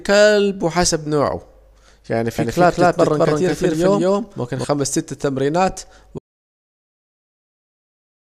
كاالب وحسب نوعه، يعني في كلاب تتمرن كتير في اليوم يمكن خمس ست تمرينات